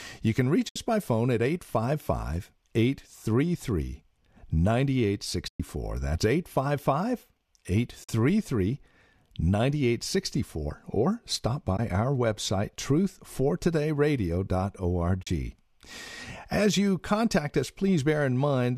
You can reach us by phone at 855 833 9864. That's 855 833 9864. Or stop by our website, truthfortodayradio.org. As you contact us, please bear in mind